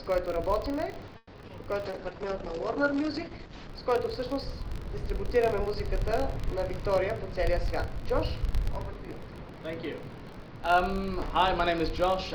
който работиме, който е партньор на Warner Music, с който всъщност дистрибутираме музиката на Виктория по целия свят. Джош, over to you. Thank you. Um, hi, my name is Josh.